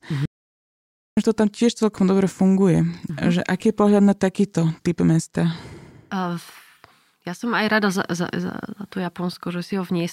Uh-huh. že to tam tiež celkom dobre funguje. Uh-huh. Že aký je pohľad na takýto typ mesta? Uh, ja som aj rada za, za, za, za to Japonsko, že si ho vniesla,